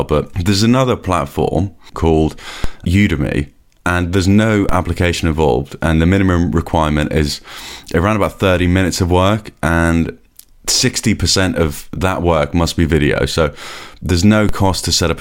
But there's another platform called Udemy, and there's no application involved. And the minimum requirement is around about 30 minutes of work. And 60% of that work must be video. So there's no cost to set up